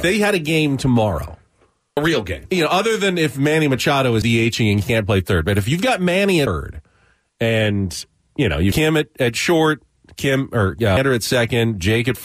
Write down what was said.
they had a game tomorrow, a real game, you know, other than if Manny Machado is DHing and can't play third, but if you've got Manny at third, and you know you've Kim at, at short, Kim or uh, Xander at second, Jake at